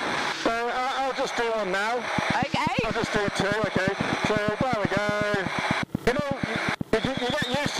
so uh, I'll just do one now. Okay. I'll just do two, okay. So there we go. You know, you, you get used to